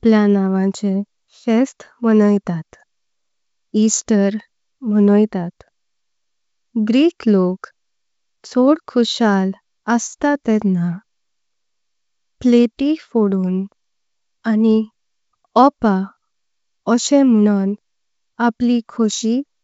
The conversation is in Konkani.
आपल्या नावाचे फेस्त मोनोइतात। ईस्टर मोनोइतात ग्रीक लोक छोउद कुसळ। असता तेडना प्लाटी फोडून आणी ओपा म्होनून। आपली कोशि